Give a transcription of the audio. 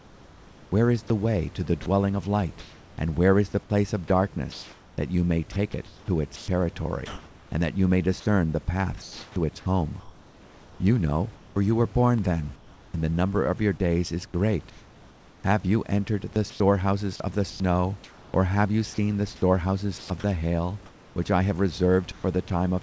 Where is the way to the dwelling of light, and where is the place of darkness, that you may take it to its territory, and that you may discern the paths to its home? You know, for you were born then, and the number of your days is great. Have you entered the storehouses of the snow, or have you seen the storehouses of the hail, which I have reserved for the time of